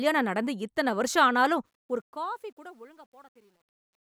கல்யாணம் நடந்து இத்தன வர்ஷம் ஆனாலும் ஒரு காஃபி கூட ஒழுங்க போடாத் தெரில உனக்கு